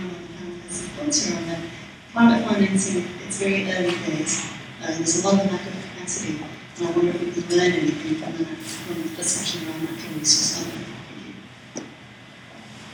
anyone on the panel has thoughts around that. Private financing, it's very early days. Um, there's a lot of lack of capacity. And I wonder if we could learn anything from the, from the discussion around natural resource funding.